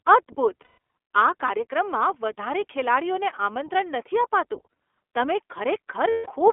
અદ્ભુત! આ કાર્યક્રમમાં વધારે ખેલાડીઓને આમંત્રણ નથી અપાતું. તમે ખરેખર ખૂબ